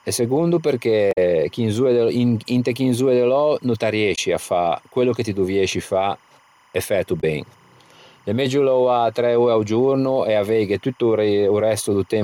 e segondo perché chinz'oe, in- inte chinz'oe de lou no t'arriësci à fâ quello che ti doviësci fâ e fæto ben. L'é megio louâ træ oe a-o giorno e aveighe tutto o re- resto do tempo